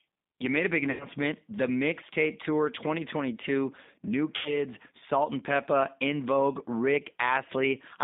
you made a big announcement: the mixtape tour 2022, New Kids, Salt and Pepa, En Vogue, Rick Astley.